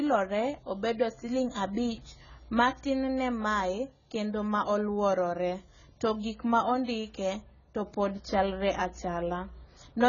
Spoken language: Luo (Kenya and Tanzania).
owilore obedo siling abich matin ne maye kendo ma oluorore to gik ma ondike to pod chalre achala.